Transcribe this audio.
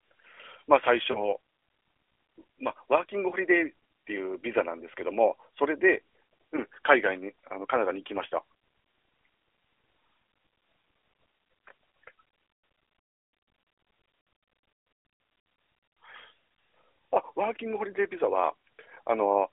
まあ最初、まあ、ワーキングホリデーっていうビザなんですけども、それで、うん、海外に、あの、カナダに行きました。あ、ワーキングホリデービザは、あの、